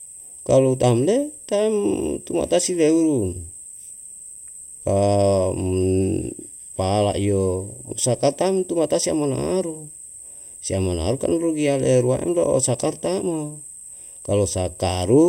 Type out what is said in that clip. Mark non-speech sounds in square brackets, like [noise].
kalu tam ne, tam tumata si yau, [hesitation] pala iyo mo saka tam tumata si amana aru, si amana aru an rugi yale ruam lo sakartama, kalo sakaru,